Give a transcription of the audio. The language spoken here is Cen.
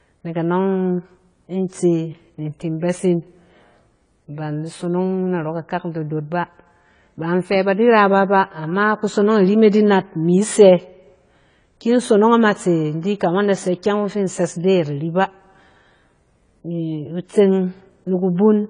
Nek anↄng, kin tse ni in tin besin ba imi sonong narↄ kakak dodot ba. Ba in fɛ ba di raba bɛ, ama kusmong ari me di nat imi sɛ. kin sonong na matse in di kamang in dasɛ ikyɛng ↄng fin sɛs ide ayet ari ba. nɛ kutseng nikubun,